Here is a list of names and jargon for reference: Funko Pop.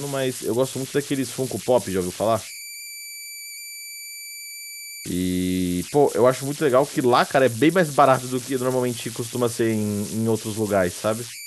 mas eu gosto muito daqueles Funko Pop, já ouviu falar? E, pô, eu acho muito legal que lá, cara, é bem mais barato do que normalmente costuma ser em, em outros lugares, sabe?